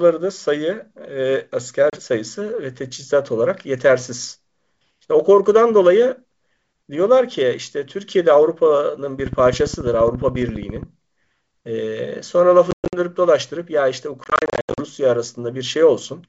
da sayı, e, asker sayısı ve teçhizat olarak yetersiz. İşte o korkudan dolayı diyorlar ki işte Türkiye'de Avrupa'nın bir parçasıdır, Avrupa Birliği'nin. Ee, sonra lafı döndürüp dolaştırıp ya işte Ukrayna ile Rusya arasında bir şey olsun,